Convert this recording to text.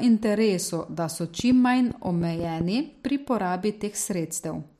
interesu, da so čim manj omejeni pri porabi teh sredstev.